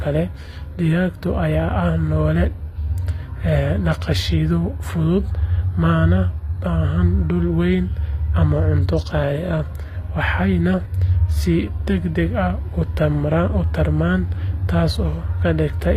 kale digaagga ayaa ah noole dhaqashadiisu fududahay mana baahna dhul weyn ama cunto qaali ah waxayna si degdeg ah u tarmaan taasoo ka dhigaysa